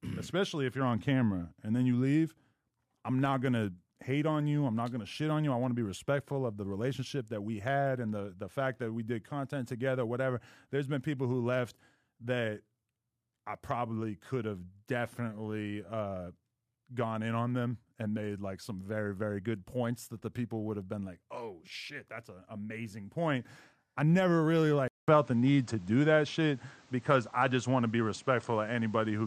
especially if you're on camera and then you leave, I'm not gonna hate on you. I'm not going to shit on you. I want to be respectful of the relationship that we had and the the fact that we did content together, whatever. There's been people who left that I probably could have definitely uh, gone in on them and made like some very very good points that the people would have been like, "Oh shit, that's an amazing point." I never really like felt the need to do that shit because I just want to be respectful of anybody who